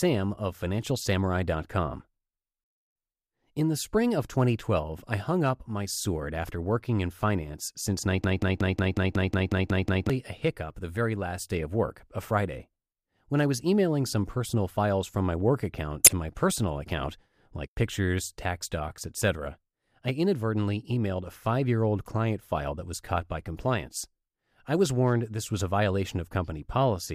Sam of FinancialSamurai.com. In the spring of 2012, I hung up my sword after working in finance since actually a hiccup the very last day of work, a Friday. When I was emailing some personal files from my work account to my personal account, like pictures, tax docs, etc., I inadvertently emailed a five year old client file that was caught by compliance. I was warned this was a violation of company policy